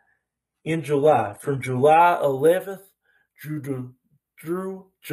in July, from July 11th through, through